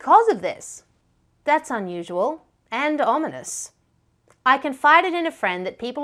because of this. That's unusual and ominous. I confided in a friend that people